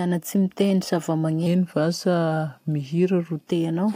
Mianatsy mitendry zavamaneno va sa mihira ro teanao?